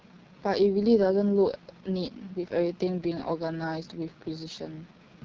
but IT really doesn't look neat with everything being organised with precision